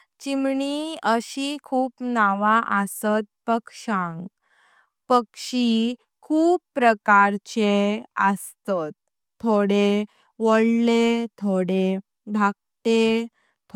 चिमणी अशी खूप नांव असत पक्ष्यांग। पक्षी खूप प्रकारचे असतात थोडे (मोठे) आणि थोडे (लहान)।